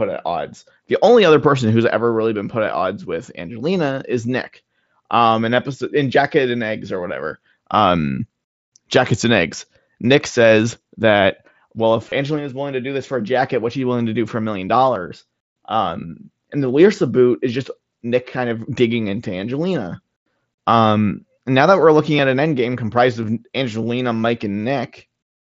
put at odds. The only other person who's ever really been put at odds with Angelina is Nick. Um, an episode in Jacket and Eggs or whatever. Um, Jackets and Eggs. Nick says that, well, if Angelina is willing to do this for a jacket, what's she willing to do for a million dollars? Um, and the Lyrsa boot is just Nick kind of digging into Angelina. Um, now that we're looking at an end game comprised of Angelina, Mike, and Nick,